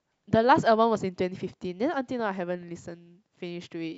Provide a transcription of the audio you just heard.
the last album was in twenty fifteen then until now I haven't listened finish to it